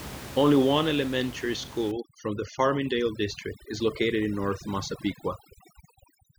Only one elementary school from the Farmingdale district is located in North Massapequa.